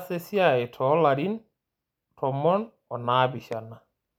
esiai too larin tomon o naapishana